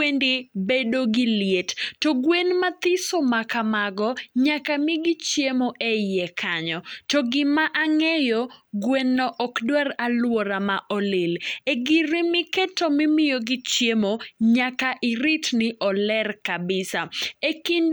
gwendi bedo gi liet. To gwen mathiso ma kamago, nyaka migi chiemo e iye kanyo. To gima ang'eyo, gweno ok dwar alwora ma olil. E giri miketo mimiyogi chiemo, nyaka irit ni oler kabisa. E kinde